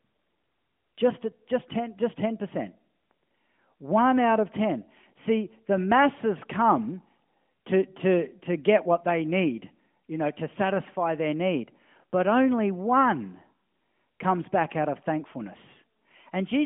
Just, just, 10, just 10%. One out of 10. See, the masses come to, to, to get what they need, you know, to satisfy their need. But only one comes back out of thankfulness. And Jesus